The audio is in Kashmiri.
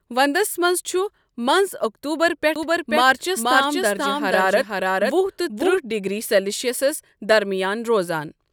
وَنٛدَس مَنٛز چُھ مَنٛز أکتوبَر پٮ۪ٹھہٕ مارٕچس تام دَرجہِ حَرارَت وُہ تہٕ ترٛہ ڈگریٖی سیٚلشِیٮ۪سَس دَرمِیان روزان۔